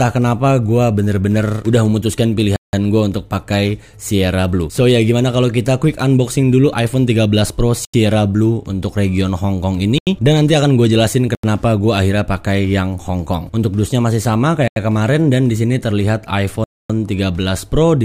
kenapa gue bener-bener udah memutuskan pilihan gue untuk pakai Sierra Blue. So ya gimana kalau kita quick unboxing dulu iPhone 13 Pro Sierra Blue untuk region Hong Kong ini dan nanti akan gue jelasin kenapa gue akhirnya pakai yang Hong Kong. Untuk dusnya masih sama kayak kemarin dan di sini terlihat iPhone 13 Pro